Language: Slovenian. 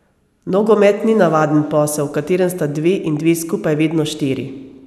Nogomet ni navaden posel, v katerem sta dve in dve skupaj vedno štiri.